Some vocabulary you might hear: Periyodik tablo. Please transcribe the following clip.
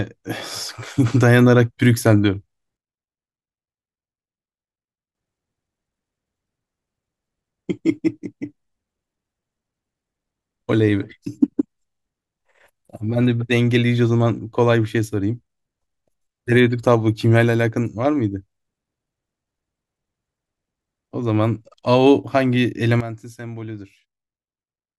dayanarak Brüksel'deyim. Oley be. Tamam, Ben de bir dengeleyici o zaman kolay bir şey sorayım. Periyodik tablo kimyayla alakan var mıydı? O zaman AO hangi elementin sembolüdür?